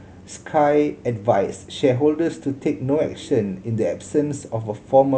Sky advise shareholders to take no action in the absence of a formal